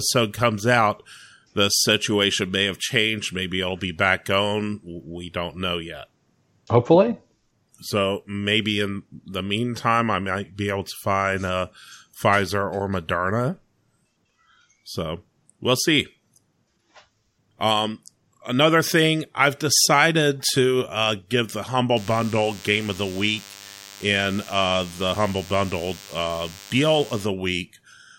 episode comes out, the situation may have changed. Maybe I'll be back on. We don't know yet. Hopefully. So maybe in the meantime, I might be able to find a uh, Pfizer or Moderna. So we'll see. Um, another thing, I've decided to uh, give the Humble Bundle Game of the Week in uh, the Humble Bundle uh, Deal of the Week